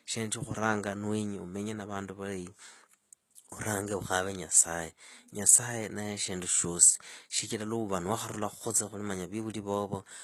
shindu shya khuranga ni wenyi umenye na vandu vulahi urange ukhave nyasaye. Nyasaye naye shindu shyosi. Shichira luuva nuwakharula khutsa khuli manya vivuli vovo